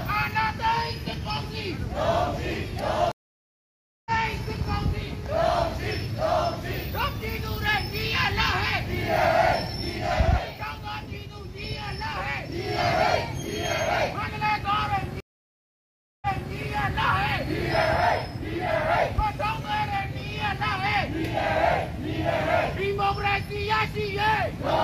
အာနာသိစစ်ကောင်းကြီးလုံးကြီးလုံးိစစ်ကောင်းကြီးလုံးကြီးလုံးကြီးတို့ပြည်သူတွေညီရလားဟဲ့ညီရ